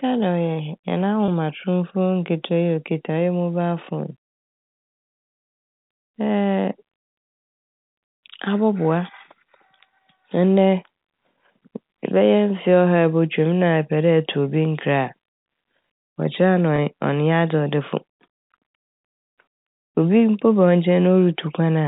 dɛ ɔyɛ hɛn ahomatrofo nketewa yi a okitsa ɔyɛ "mobile phone" abɔboa sɛ ndɛ bɛyɛ mfe ɔha a ebotwa mu n' na ɛpɛ dɛ ɛto obi nkra a wɔkyerɛ a na ɔn -ɔnnyɛ adze a ɔda famu. Obi mpo ba wo nkyɛn na orutu kwan a